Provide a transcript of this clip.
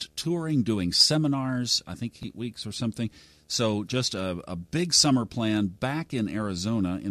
touring, doing seminars. I think he eight weeks or something. So, just a, a big summer plan back in Arizona in